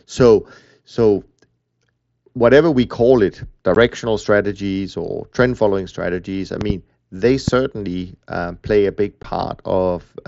So, so whatever we call it, directional strategies or trend following strategies, I mean, they certainly uh, play a big part of